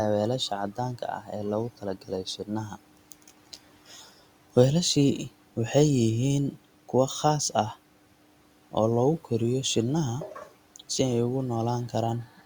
weelasha cadaanka ah ee loogu talagalay shinnaha. Weelashaasi waxay yihiin kuwa khaas ah oo lagu koriyo shinnaha si ay ugu noolaan karaan,